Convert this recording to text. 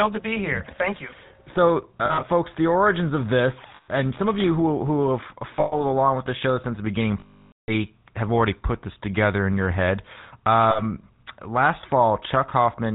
to be here. Thank you. So, uh, folks, the origins of this, and some of you who who have followed along with the show since the beginning probably have already put this together in your head. Um, last fall, Chuck Hoffman